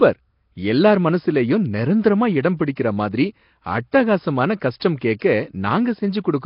எல்லார் மனசுலேயும் நிரந்தரமா இடம்பிடிக்கிற மாதிரி அட்டகாசமான கஸ்டம் கேக்க நாங்க செஞ்சு கொடுக்கிறோம்.